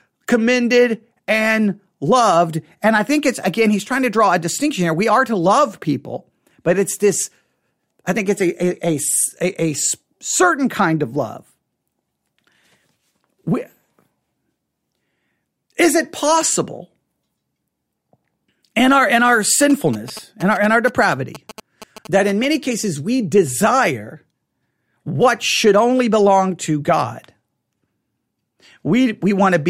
commended and loved. And I think it's, again, he's trying to draw a distinction here. We are to love people, but it's this, I think it's a, a, a, a certain kind of love we, is it possible in our in our sinfulness and our in our depravity that in many cases we desire what should only belong to God? We we want to